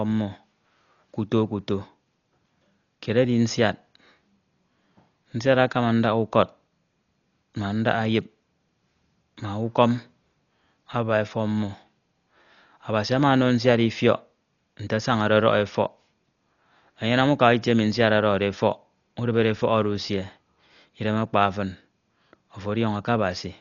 mmo kuto kuto kied edi nsiad, nsiad akama ndak ukọd ma ndak eyip ma ukọm abup etọk mmo. Abasi ama ono nsiad ifiọk nte asañade ọdọk efọk eyenam uka itie emi nsiad odọkde efọk, udiberede efọk oro usie idem akpa fin, ofo ọdiọñọ ke Abasi